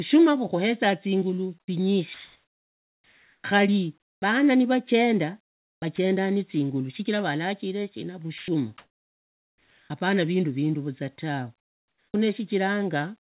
ichuba kharing'ombe yoyo murinyanji, ningimire murinyanji, lakini ive mwene nuzaa vuzwa usheraza vwangu vwangu vwangu vwangu marere garuli, kha mundu gamanya mundu mwene, ing'ombe nujirikhizanga